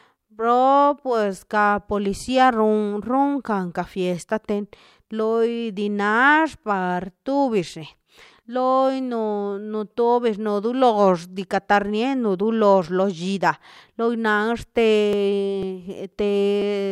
bro pues kad policia ron ronkan ka fiestate loi dinax bartubixe loi no no tobe no dulox dika ta nie do lox lo llida loi nax te te.